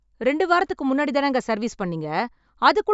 ரெண்டு வாரத்துக்கு முன்னாடி தானுங்க சர்வீஸ் பண்ணீங்க. அதுக்குள்ள